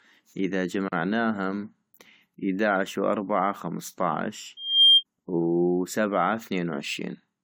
- اذا جمعناهم ، ايدعش و اربعة خمصطعش وسبعة ثنين وعشين